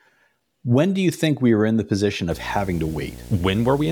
When do you think we were in the position of having to wait? When were we in the